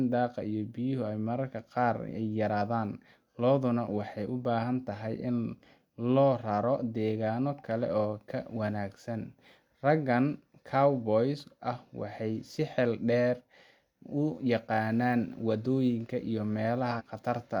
daaqa iyo biyuhu mararka qaar way yaraadaan, lo'duna waxay u baahan tahay in loo raro deegaanno kale oo ka wanaagsan. Raggan cowboys ah waxay si xeel dheer u yaqaanaan waddooyinka iyo meelaha khatarta